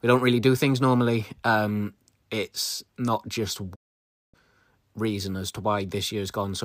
we don't really do things normally. Um, it's not just reason as to why this year's gone so